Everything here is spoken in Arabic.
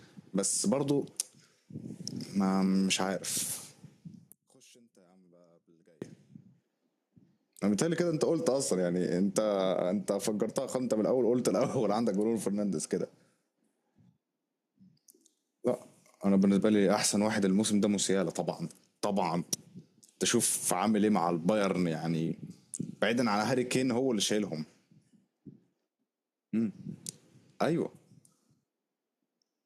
بس برضه ما مش عارف خش انت يا عم بقى بالجاي انا بالتالي كده انت قلت اصلا يعني انت انت فجرتها خالص انت من الاول قلت الاول عندك برونو فرنانديز كده لا انا بالنسبه لي احسن واحد الموسم ده موسيالا طبعا طبعا تشوف عامل ايه مع البايرن يعني بعيدا عن هاري كين هو اللي شايلهم ايوه